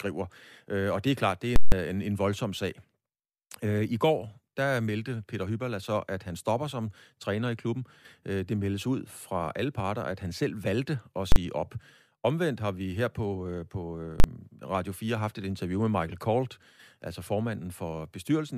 skriver. Øh, og det er klart, det er øh, en, en voldsom sag. Øh, I går der meldte Peter Hyberla så, at han stopper som træner i klubben. Det meldes ud fra alle parter, at han selv valgte at sige op. Omvendt har vi her på, øh, på øh, Radio 4 haft et interview med Michael Kolt, altså formanden for bestyrelsen